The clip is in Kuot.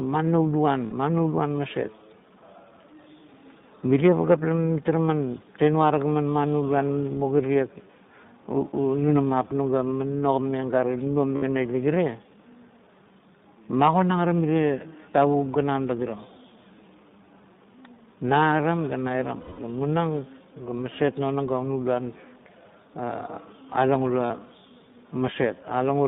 ma nauluan, ma nauluan maset. Mirie pagap la mitora man tenuara ga man manauluan ga ogirara ieng nunamap nung gaman nogigameng gare nanuo migana ila kire, magonang irie tavugup ganam la. Kiram, naram ga nairam, ga munang ga maset nonang ga onauluan ula maset, alang